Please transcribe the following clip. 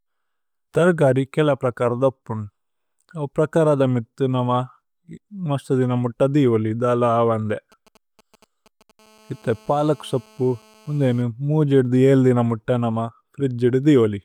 തര്ഗാരി കേല പ്രകരദപ്പുന് അവു പ്രകരദമ്। ഇഥു നമ മസ്തദിന മുത്ത ദിവോലി ധല അവന്ദേ। ഇഥേ പലക്സപ്പു ഉന്ദേനി മൂജിദ്ദി ഏല്ദി നമ। ഫ്രിജിദ്ദി ദിവോലി